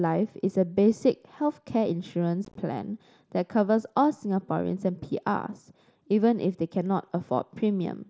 Life is a basic healthcare insurance plan that covers all Singaporeans and PRs even if they cannot afford premiums